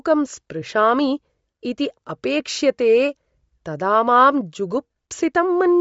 स्पृशामि इति अपेक्ष्यते तदा मां जुगुप्सितं मन्ये।